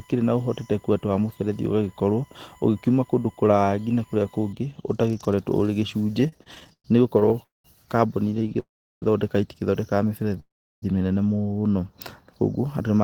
na ũhotekeku atĩ wa mũberethi ũgagĩkorwo ũgĩkiuma kũndũ kũraya ngina kũrĩa kũngĩ ũtagĩkoretwo ũrĩ gĩcunjĩ, nĩ gũkorwo kambuni iria igĩthondekaga itigĩthondekaga mĩberethi mĩnene mũno. Ũguo, andũ nĩ